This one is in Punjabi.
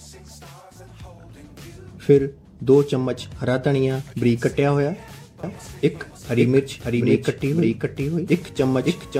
ਫਿਰ 2 ਚਮਚ ਹਰਾ ਧਨੀਆ ਬਰੀਕ ਕੱਟਿਆ ਹੋਇਆ ਇੱਕ ਹਰੀ ਮਿਰਚ ਬਰੀਕ ਕੱਟੀ ਹੋਈ ਇੱਕ ਚਮਚ